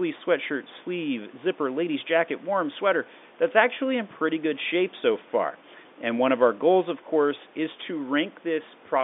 fleece sweatshirt, sleeve, zipper, ladies jacket, warm sweater. That's actually in pretty good shape so far. And one of our goals, of course, is to rank this product